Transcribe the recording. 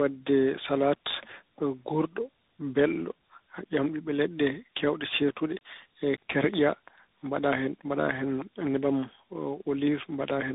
defde salaat nguurɗo, mbelɗo, a ƴeewan ɓiɓɓe leɗɗe keewɗe ceertuɗe kerƴa, mbaɗa hen. Mbaɗa hen nebam oliiw, mbaɗa hen